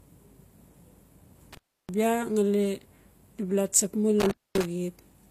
bia ngali di ba la tsap male mamaxet,